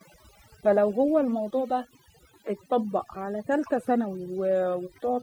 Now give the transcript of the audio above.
فلو هو الموضوع ده اتطبق على تالتة ثانوي و- وبتوع